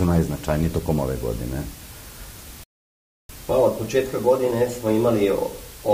najznačajniji tokom ove godine? Pa od početka godine smo imali